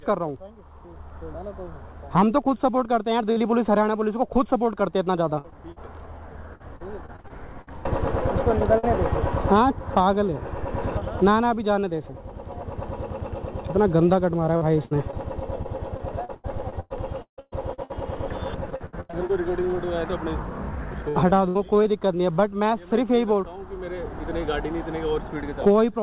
कर रहा हूँ हम तो खुद सपोर्ट करते हैं यार दिल्ली पुलिस हरियाणा पुलिस को खुद सपोर्ट करते हैं इतना ज़्यादा ठीक है निकलने दे हां पागल है ना ना अभी जाने दे इसे इतना गंदा कट मारा है भाई इसने अगर कोई रिकॉर्डिंग आए तो अपने हटा दूंगा कोई दिक्कत नहीं है बट मैं सिर्फ यही बोल रहा हूँ कि मेरे इतने गाड़ी नहीं इतने और स्पीड के साथ कोई